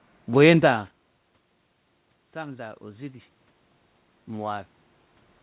buyindã, sa hundã ôzi di mûar,